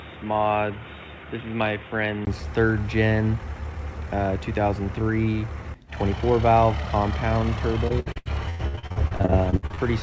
mods. This is my friend's third gen uh, 2003 24 valve compound turbo. Um, pretty